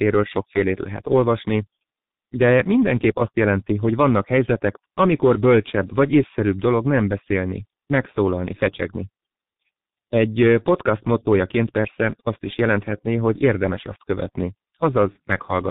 sokfélét lehet olvasni, de mindenképp azt jelenti, hogy vannak helyzetek, amikor bölcsebb vagy észszerűbb dolog nem beszélni, megszólalni, fecsegni. Egy podcast mottójaként persze azt is jelenthetné, hogy érdemes azt követni, azaz meghallgatni.